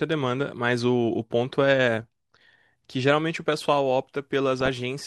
demanda, mas o, o ponto é que geralmente o pessoal opta pelas agências